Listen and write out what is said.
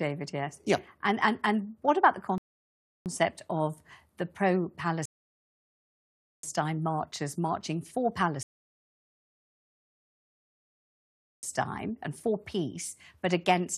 David, yes. Yeah. And, and, and what about the concept of the pro Palestine marchers marching for Palestine and for peace, but against